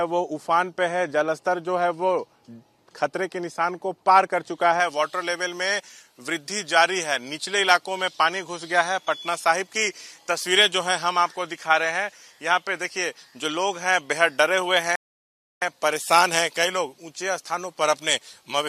वो उफान पे है जलस्तर जो है वो खतरे के निशान को पार कर चुका है वाटर लेवल में वृद्धि जारी है निचले इलाकों में पानी घुस गया है पटना साहिब की तस्वीरें जो है हम आपको दिखा रहे हैं यहाँ पे देखिए जो लोग हैं बेहद डरे हुए हैं परेशान हैं कई लोग ऊंचे स्थानों पर अपने